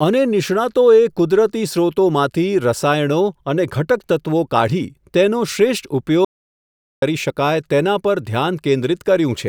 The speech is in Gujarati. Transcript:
અને નિષ્ણાતોએ કુદરતી સ્રોતોમાંથી, રસાયણો અને ઘટક તત્ત્વો કાઢી, તેનો શ્રેષ્ઠ ઉપયોગ કરી શકાય તેના પર ધ્યાન કેન્દ્રિત કર્યું છે.